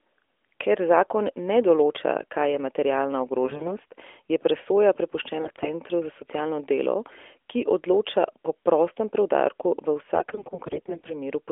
Ker zakon ne določa, kaj je materialna ogroženost, je presoja prepuščena centru za socialno delo, ki odloča po prostem preudarku v vsakem konkretnem primeru